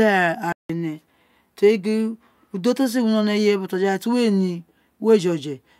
ara énè to rí gin udo ti o si winó ní eye bọtọja we ira tí uwo éè ni we je oje ina